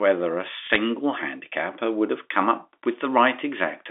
whether a single handicapper would have come up with the right exacta